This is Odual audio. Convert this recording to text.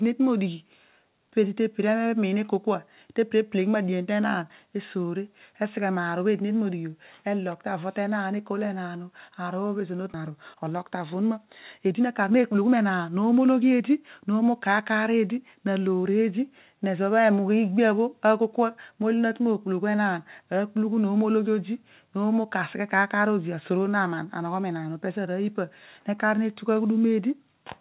ne tu modigh eedi ta epir eki taghisigh te enaan. emiin ekol kua eedi te pir epeleghi ma adian te enaan esoore eseghe imaar obho eedi ne tumodighi obhho enogho meenaan, ologh to avo te enaan. Eko enaan aar ebho bho ezoor ologh tavo bho to onuma eedi nekar neekpuiugh! Meenaaa noomo ologhi eedi eteou bho. Ibho, eedi neekpulugho